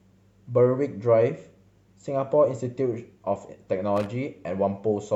Berwick Drive Singapore Institute of Technology and Whampoa